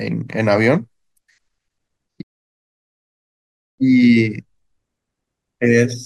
en en avión. Y es,